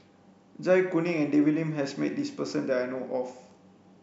Zai Kuning and David Lim has met this person that I know of